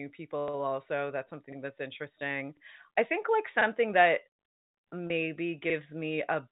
people also. That's something that's interesting. I think like something that maybe gives me a